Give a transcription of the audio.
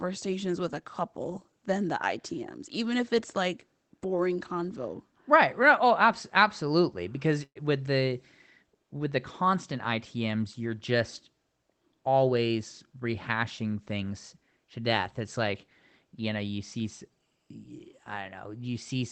conversations with a couple than the ITMs, even if it's like boring convo. Right. Oh, abs- absolutely. Because with the with the constant ITMs, you're just always rehashing things to death. It's like, you know, you see, I don't know, you see